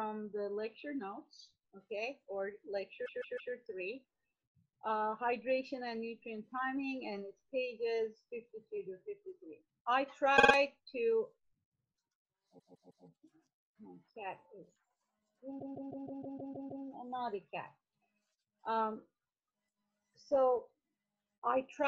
from the lecture notes, okay, or lecture three. Uh, hydration and nutrient timing, and it's pages 52 to 53. I tried to cat is naughty cat. Um, so I